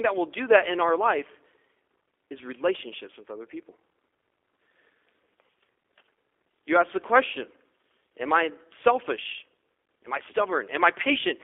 that will do that in our life is relationships with other people. You ask the question Am I selfish? Am I stubborn? Am I patient?